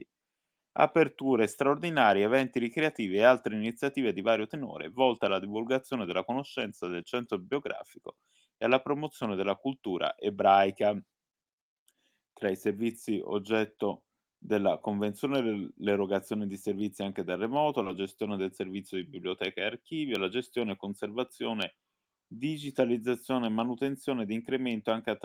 aperture straordinarie, eventi ricreativi e altre iniziative di vario tenore volte alla divulgazione della conoscenza del centro biografico e alla promozione della cultura ebraica. Tra i servizi oggetto della Convenzione l'erogazione di servizi anche da remoto, la gestione del servizio di biblioteca e archivio, la gestione, conservazione, digitalizzazione e manutenzione di incremento anche